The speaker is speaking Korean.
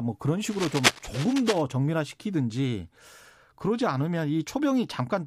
뭐 그런 식으로 좀 조금 더 정밀화 시키든지 그러지 않으면 이 초병이 잠깐